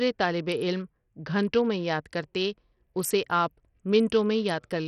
طالب علم گھنٹوں میں یاد کرتے اسے آپ منٹوں میں یاد کر